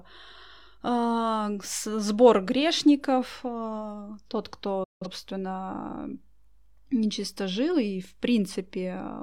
э, сбор грешников, э, тот, кто, собственно, нечисто жил и, в принципе,